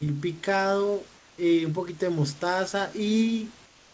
picado, eh, un poquito de mostaza y